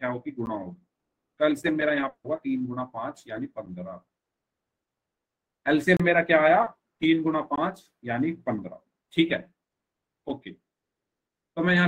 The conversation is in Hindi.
की गुणा होगी एल्सियम मेरा यहाँ होगा तीन गुना पांच यानी पंद्रह एल्सियम मेरा क्या आया तीन गुना पांच यानी पंद्रह ठीक है ओके तो मैं यहाँ